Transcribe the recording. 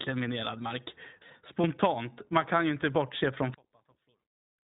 minerad mark. Spontant, man kan ju inte bortse från foppatofflor.